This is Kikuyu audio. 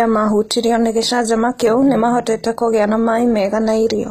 maahutirio nĩ gĩcanjama kĩu nĩ mahotete kũgĩa na maĩ mega na irio